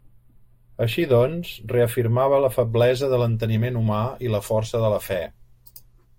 Així doncs, reafirmava la feblesa de l'enteniment humà i la força de la fe.